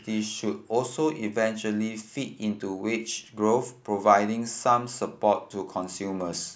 should also eventually feed into which growth providing some support to consumers